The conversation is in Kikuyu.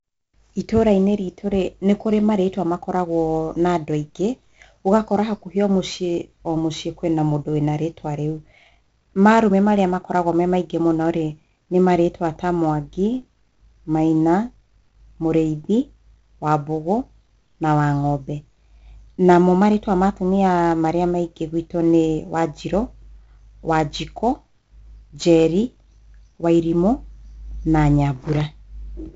Ĩtũrainĩ ritũ rĩ nĩkũrĩ marĩtwa makoragwo na andũ aingĩ, ũgakora hakuhĩ omũciĩ omũciĩ kwĩna mũndũ wĩna rĩtwa rĩu, ma arũme marĩa makoragwo me maingĩ mũno rĩ nĩ marĩtwa ta Mwangi, Maina, Mũrĩithi, Wambũgũ na Wang'ombe. Namo marĩtwa ma atumia marĩa maingĩ gwitũ nĩ Wanjirũ, Wanjikũ, Njeri, Wairimu na Nyambura.